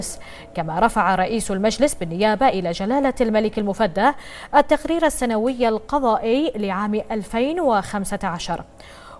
كما رفع رئيس المجلس بالنيابة إلى جلالة الملك المفدى التقرير السنوي القضائي لعام 2015